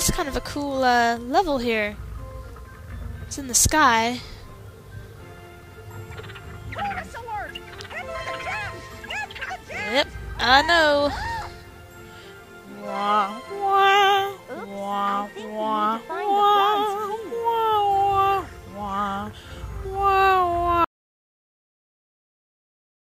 this is kind of a cool uh, level here. It's in the sky. Yep, I know. Wah, wah, wah, wah, wah, wah, wah, wah, wah, wah, wah, wah, wah,